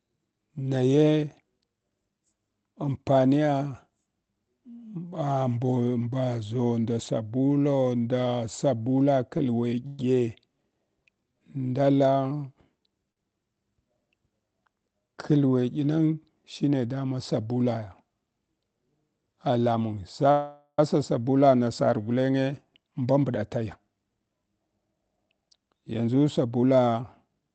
Naye amoaniya map ah mbo mbaʒo nda sabulo nda sabula kulweɗze ndala kalweɗq nang shine dama sabula ah lamang sasa sabula nasar gulenge mbambɗa taya yanʒu sabula